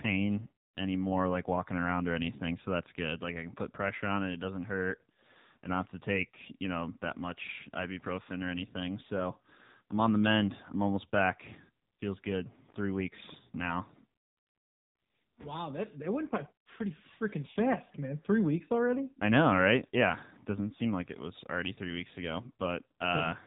pain anymore, like walking around or anything. So that's good. Like I can put pressure on it; it doesn't hurt. I don't have to take you know that much ibuprofen or anything. So I'm on the mend. I'm almost back. Feels good. Three weeks now. Wow, that that went by pretty freaking fast, man. Three weeks already. I know, right? Yeah, doesn't seem like it was already three weeks ago, but uh,